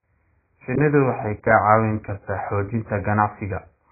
Shinnidu waxay kaa caawin kartaa xoojinta ganacsiga.